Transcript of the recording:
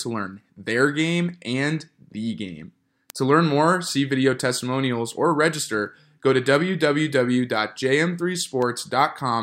to learn their game and the game. To learn more, see video testimonials, or register, go to www.jm3sports.com